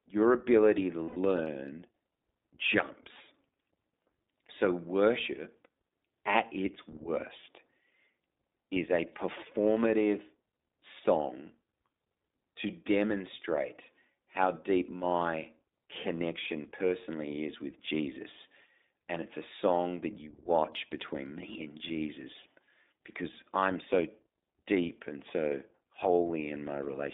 your ability to learn jumps. So, worship at its worst is a performative song to demonstrate how deep my connection personally is with Jesus. And it's a song that you watch between me and Jesus because I'm so deep and so holy in my relation.